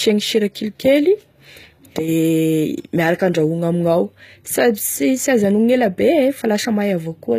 asiagny sira kelikely de miaraky andrahoigny amignao sady sy sy azo anigny elabe fa lasa may avao koa